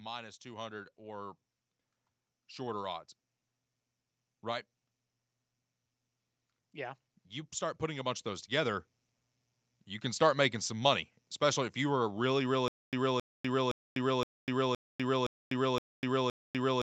minus 200 or shorter odds right? Yeah. You start putting a bunch of those together, you can start making some money, especially if you are really, really well.